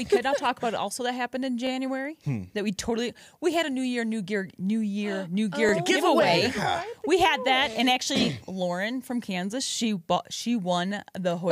could not talk about also that happened in January hmm. that we totally we had a New Year, New Gear, New Year, New Gear oh, giveaway. giveaway. We had that, and actually Lauren from Kansas, she bought, she won the Hoyt